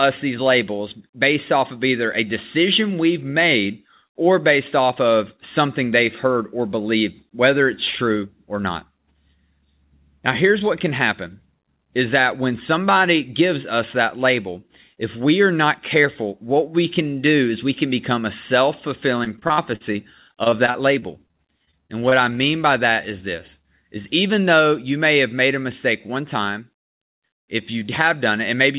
us these labels based off of either a decision we've made or based off of something they've heard or believed, whether it's true or not. Now, here's what can happen is that when somebody gives us that label, if we are not careful, what we can do is we can become a self fulfilling prophecy of that label. And what I mean by that is this is even though you may have made a mistake one time if you have done it, and maybe